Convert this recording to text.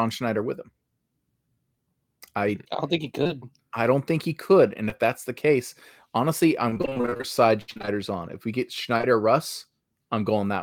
Schneider with him? I, I don't think he could. I don't think he could. And if that's the case, honestly, I'm going whatever side Schneider's on. If we get Schneider Russ, I'm going that